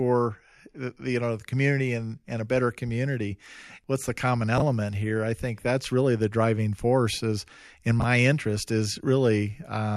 for you know the community and, and a better community what's the common element here i think that's really the driving force is in my interest is really um,